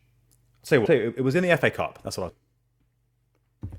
I'll tell you tell you, it was in the FA Cup. That's what I'll